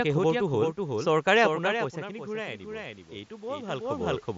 শেহতীয়া খবৰটো হ'ল চৰকাৰে আপোনাৰ পইচাখিনি ঘূৰাই আনিব। এইটো বৰ ভাল খবৰ। (বন্ধু ২)